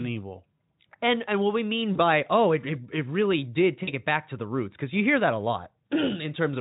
Evil. And and what we mean by oh, it it, it really did take it back to the roots because you hear that a lot in terms